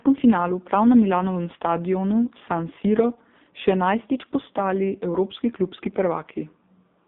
finalu, prav na Milanovem stadionu San Siro, še enajstič postali evropski klubski prvaki.